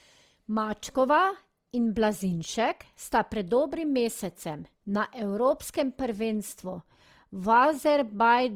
Mačkova in Blazinšek sta pred dobrim mesecem na evropskem prvenstvu v